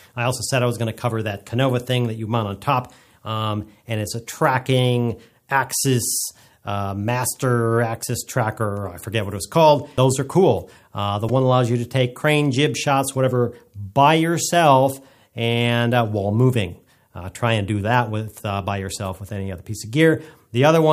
I also said I was going to cover that Konova thing that you mount on top um, and it's a tracking axis, uh, master axis tracker, I forget what it was called. Those are cool. Uh, the one allows you to take crane jib shots, whatever, by yourself and uh, while moving. Uh, try and do that with uh, by yourself with any other piece of gear. The other one